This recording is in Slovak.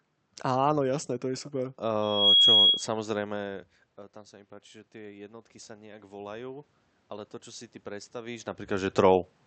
Áno, jasné, to je super. Uh, čo samozrejme, uh, tam sa mi páči, že tie jednotky sa nejak volajú, ale to, čo si ty predstavíš, napríklad, že troll,